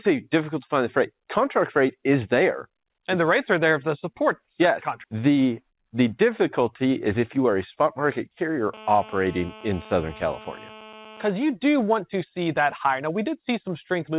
to say difficult to find the freight. Contract freight is there. And the rates are there if the support yes. contract The the difficulty is if you are a spot market carrier operating in Southern California. Because you do want to see that higher. Now, we did see some strength